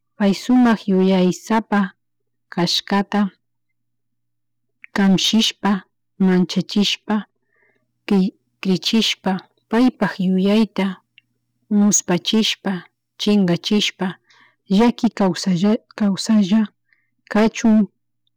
may sumak yuyay sapa cashkata kamshishpa manchachishpa kichishpa paypak yuyayta muspachishpa chinckachishpa llaki kawaslla kachun